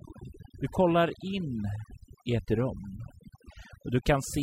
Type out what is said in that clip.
som... Du kollar in i ett rum och du kan